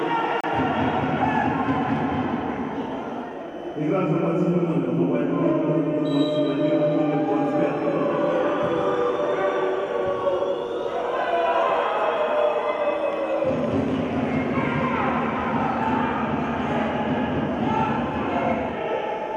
Игра за 20 минут, но поэтому